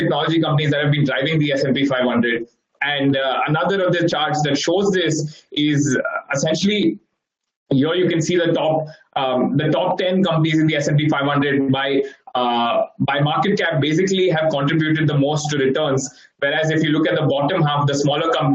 technology companies that have been driving the S&P 500. And uh, another of the charts that shows this is uh, essentially here you can see the top um, the top 10 companies in the S&P 500 by uh, by market cap basically have contributed the most to returns. Whereas if you look at the bottom half, the smaller